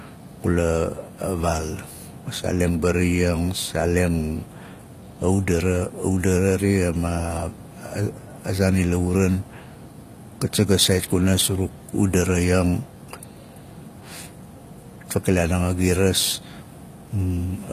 kula a- vaal saaleng mbari ang saaleng udara a udara ri amaa a- a zaan ila ruan kat sagas sgait kuna suruk udara iyang fakilaanang giras